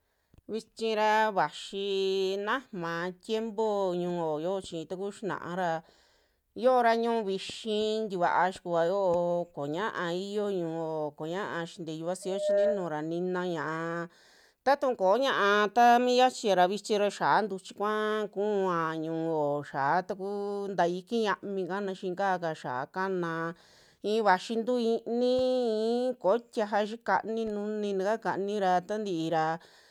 Vichi ra vaxi na'ama tiempo ñu'oyo chi taku xinaa ra, yiora ñu'un vixi tikua xikua yoo kuñaa iyio ñu'uo, kuñaa xinte yuvasio chininu ra nina ñaa, tatun koo ñaa ta mi yachi ra vichi ra xiaa tuchi kua'a kuaa ñu'uo xiaa takuu ta iki xiami kaana xiika ka xia kana i'in vaxi ntuu inii, i'i koo tiaja xii kani nuni taaka kani ra tantii ra,